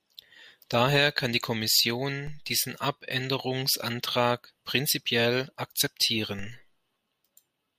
Daher kann die Kommission diesen Abänderungsantrag prinzipiell akzeptieren.